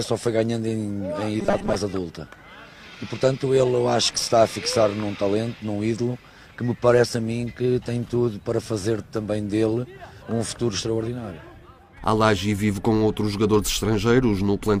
só foi ganhando em, em idade mais adulta. E portanto ele eu acho que se está a fixar num talento, num ídolo, que me parece a mim que tem tudo para fazer também dele, um futuro extraordinário. Alagi vive com outros jogadores estrangeiros no plantel